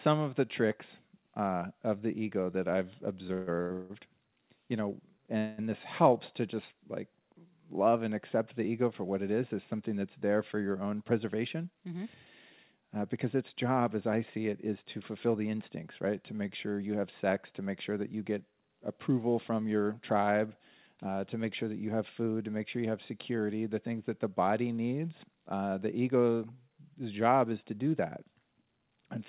some of the tricks uh, of the ego that I've observed, you know, and this helps to just like love and accept the ego for what it is, is something that's there for your own preservation. Mm-hmm. Uh, because its job, as I see it, is to fulfill the instincts, right? To make sure you have sex, to make sure that you get approval from your tribe, uh, to make sure that you have food, to make sure you have security, the things that the body needs. Uh, the ego his job is to do that.